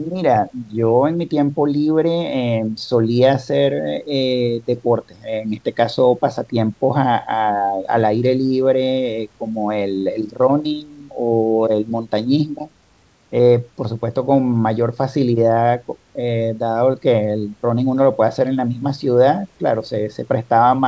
Mira, yo en mi tiempo libre eh, solía hacer eh, deportes, en este caso pasatiempos a- a- al aire libre eh, como el, el running o el montañismo, eh, por supuesto con mayor facilidad, co- eh, dado el que el running uno lo puede hacer en la misma ciudad, claro, se, se prestaba más